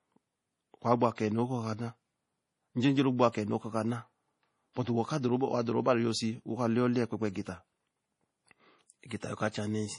waā gbo kaā nu re ka nn̄a ej̄ej̄e ru bo, akāa nu ru ka na. buti okara dor ru obari yoo wen se, wo ka leya olēe ya kpa-kpa te tta, egetta yōo ka cha n̄ne se